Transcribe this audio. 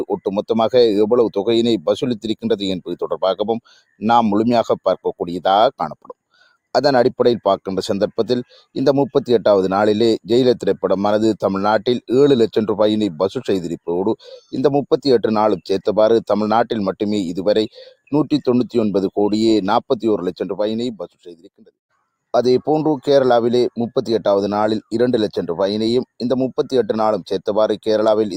ஒட்டுமொத்தமாக எவ்வளவு தொகையினை வசூலித்திருக்கின்றது என்பது தொடர்பாகவும் நாம் முழுமையாக பார்க்கக்கூடியதாக காணப்படும் அதன் அடிப்படையில் பார்க்கின்ற சந்தர்ப்பத்தில் இந்த முப்பத்தி எட்டாவது நாளிலே ஜெயில திரைப்படமானது தமிழ்நாட்டில் ஏழு லட்சம் ரூபாயினை வசூல் செய்திருப்பதோடு இந்த முப்பத்தி எட்டு நாளும் சேர்த்தவாறு தமிழ்நாட்டில் மட்டுமே இதுவரை நூற்றி தொண்ணூற்றி ஒன்பது கோடியே நாற்பத்தி ஒரு லட்சம் ரூபாயினை வசூல் செய்திருக்கின்றது அதே போன்று கேரளாவிலே முப்பத்தி எட்டாவது நாளில் இரண்டு லட்சம் ரூபாயினையும் இந்த முப்பத்தி எட்டு நாளும் சேர்த்தவாறு கேரளாவில்